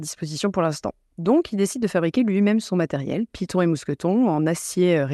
disposition pour l'instant. Donc, il décide de fabriquer lui-même son matériel, pitons et mousquetons, en acier euh,